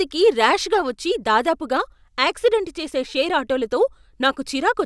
ముందుకి ర్యాష్గా వచ్చి దాదాపుగా ఆక్సిడెంట్ చేసే షేర్ ఆటోలతో నాకు చిరాకొచ్చింది.